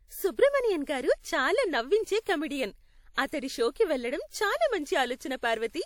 సుబ్రమణియన్ గారు చాలా నవ్వించే కమెడియన్. అతడి షోకి వెళ్లడం చాలా మంచి ఆలోచన, పార్వతీ.